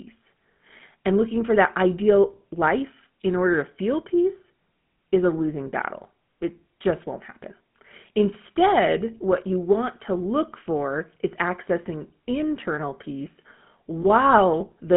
peace. And looking for that ideal life in order to feel peace is a losing battle. It just won't happen. Instead, what you want to look for is accessing internal peace while